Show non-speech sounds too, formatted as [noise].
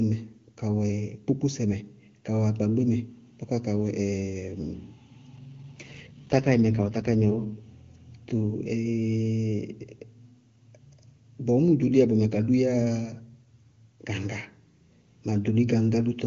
mɛ, ka wɛ kpókpósɛ mɛ, ka wɛ agbagbé mɛ, bʋká ka wɛ [hesitation] tákáɩ mɛ, ka wɛ tákáɩ mɛ ró. [hesitation] bɔɔ mʋʋ ɖoliyá bʋmɛ kalú yáa gaŋgá, ma ɖóli gaŋgá lútɔ,